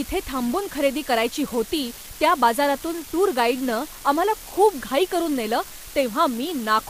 जिथे थांबून खरेदी करायची होती त्या बाजारातून टूर गाईडनं आम्हाला खूप घाई करून नेलं तेव्हा मी नाखुश